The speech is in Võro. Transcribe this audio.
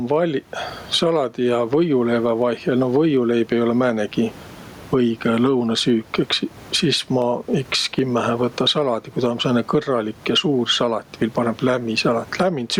valliq saladi ja võiuleevä vaihõl, no võiuleib ei olõq määnegi õigõ lõunõsüük. Sis ma iks kimmähe võta saladi, ku taa um sääne kõrralik ja suur salat, viil parõmb lämmi salat. Lämmind